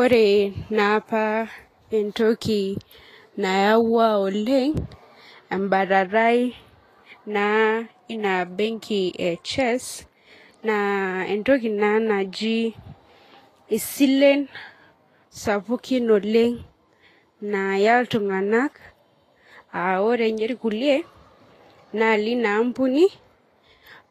Ore naapa entoki nayawua oleng embatatai naa inabenki e chess na entoki naji isilen sapukin oleng naya ltunganak aa ore kulie na lina ampuni